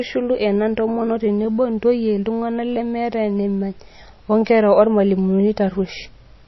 Keitushulu ena ntomonok tenebo, intoiyie, iltung'anak lemeeta enemany, onkera ormalimuni Taruesh